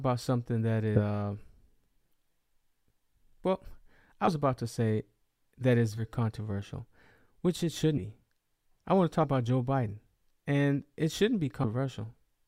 about something that is, uh, well, I about to say that is controversial, which it shouldn't be. I want to talk about Joe Biden, and it shouldn't be controversial.